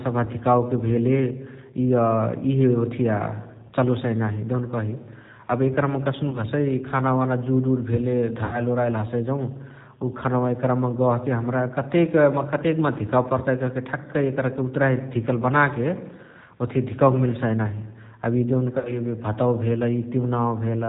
सबह धिकावके भेले इअ इहे ओथिया चलोसइ नाही देउनकही । एबे एकरमा कस्नुक हसइ खाना वाना जुड उड भेले धाराऐली ओराइली हसइ जौ उ खनवा एकरमा गहके हमरा कतेक एबे कतेकमा धिकावे पर्ताइ कहाँके ठ्याकै एकरके उतुराहे धिकल बनाके ओथिया धिकावके मिल्साइ नाही । एबे देउनकही एबे भातवा भेलइ तिउनावा भेल,